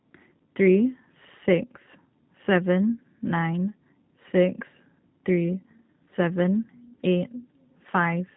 three six seven nine six three seven eight five